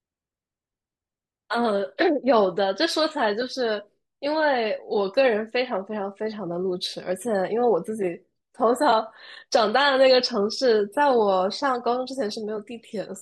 嗯，有的，这说起来就是因为我个人非常非常非常的路痴，而且因为我自己从小长大的那个城市，在我上高中之前是没有地铁的，所